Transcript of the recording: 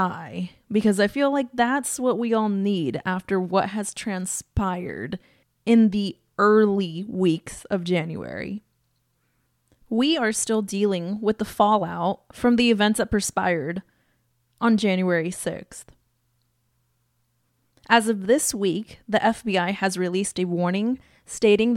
sigh because I feel like that's what we all need after what has transpired in the early weeks of January. We are still dealing with the fallout from the events that perspired on January 6th. As of this week, the FBI has released a warning stating